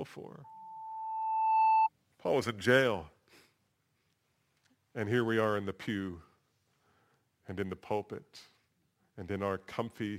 for? Paul was in jail. And here we are in the pew and in the pulpit and in our comfy